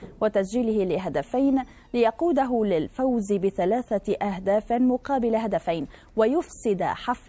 وتسجيله لهدفين ليقوده للفوز بثلاثة أهداف مقابل هدفين ويفسد حفلة